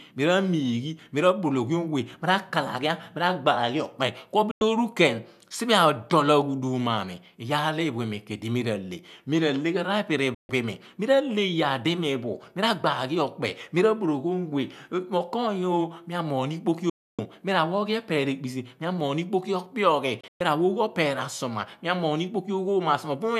mi ra/miighi mi ra/boroghom we mi ra /kalaghian mi ra / gha ghi okpe ku obile oru ken siphe adol aghuelum mo aami iyaar to iphu iimi ku idi mi rahle mi rahle ghan raar pho po riiphu pi iimi mi ra/le iyaar di iimi iphu mi ra/gba ghi okpe mi ra/boroghom weye mo okoony oo mi amoogh ni ikpoki mi ra wa oghi epeer ekpisi mi amoogh ikpoki oghoom asuoma obumony